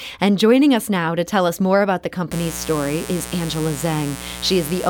And joining us now to tell us more about the company's story is Angela Zhang. She is the